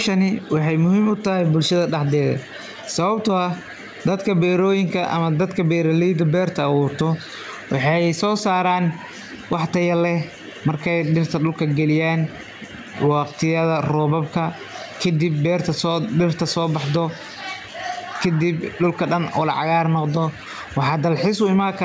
Howshani waxey muhim u tahay bulshada dexdeda sababto ah dadka beroyinka waxay si toos ah u saameyneysaa nolosha dadka ku nool deegaannadaas, gaar ahaan dadka beeraleyda ah. Beeraleydu waa laf-dhabarta dhaqaalaha bulshada, waxaana noloshooda ku tiirsan wax-soosaarka ay ka helaan dhulka. Marka la sameeyo hawlo taageera ama horumariya beeraha, waxay kor u qaadaysaa